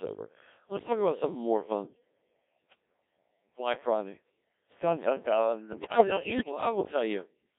over. Let's talk about something more fun. Black Friday. Dun dun dun. Guys, I, you know, I will tell you,